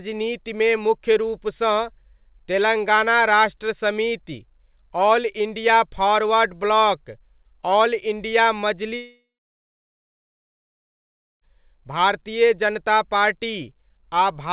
राजनीतिमे मुख्य रूपसँ, Telangana Rashtra Samithi, all India forward bloc, all India मजलिस भारतीय जनता पार्टी आ